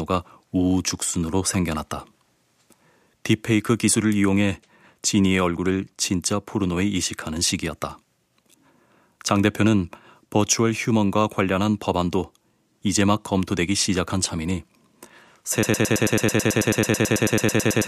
우죽순으로 생겨났다. 딥페이크 기술을 이용해 지니의 얼굴을 진짜 포르노에 이식하는 시기였다. 장 대표는 버추얼 휴먼과 관련한 법안도 이제 막 검토되기 시작한 참이니 새